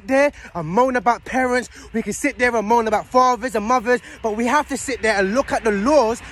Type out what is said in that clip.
there and moan about parents, we can sit there and moan about fathers and mothers, but we have to sit there and look at the laws